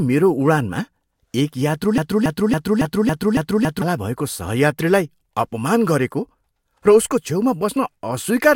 मेरो उडानमा एक यात्रुले छाला भएको सहयात्रीलाई अपमान गरेको र उसको छेउमा बस्न अस्वीकार